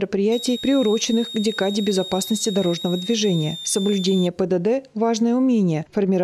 мероприятий, приуроченных к декаде безопасности дорожного движения. Соблюдение ПДД – важное умение, формировать